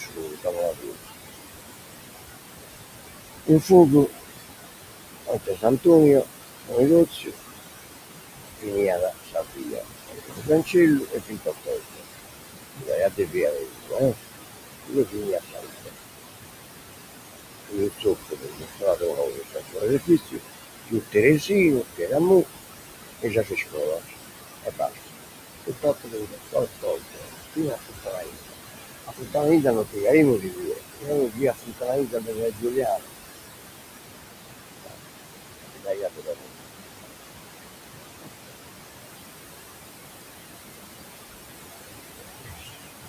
su samunadorzu, in fundu coment'est Antonio su negozziu finiat sa via cancellu e fin tot'ortos, non bind'aiat de vias igue e igue finiat sa 'idda, su Riu Zocculu su s'istradone fit sa 'e su caseifiziu, tiu Teresinu, Piera Mu, ei sas iscolas e basta, tot'atteru fit tot'ortos, fina a Funtana 'Inza, a Funtana 'Inza non pigaimus igue pigaimus via Funtana 'Inzas dae sa 'e Giuliano e non bind'aiat de domos igue essu